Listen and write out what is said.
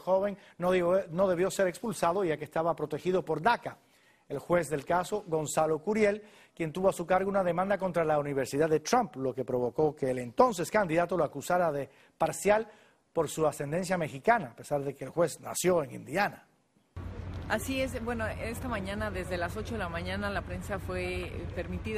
joven no debió ser expulsado ya que estaba protegido por DACA. El juez del caso, Gonzalo Curiel, quien tuvo a su cargo una demanda contra la Universidad de Trump, lo que provocó que el entonces candidato lo acusara de parcial por su ascendencia mexicana, a pesar de que el juez nació en Indiana. Así es, bueno, esta mañana desde las 8 de la mañana la prensa fue permitida